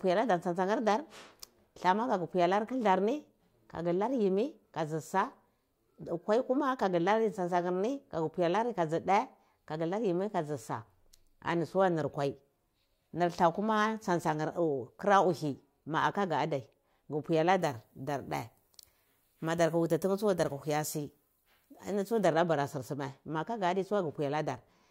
pwi aladar tsan tsani rdar dlah ma kaga mpwi dlar kildar ni ka ghu lar yimi ma ka dzi sa gu koi kuma kaga dlar kadzi dhe ka ghi lari yimi kadzisa anitsuwa nir kwai nir kwai kuma ntsan tsan uyi ma adai aka gheh gu pwi aladar dar dhe maa'ar huti tine tsuwai dar huyasi ani tsu darda bara sur suma mapir kilda adzi tsawai ghu pwi dadar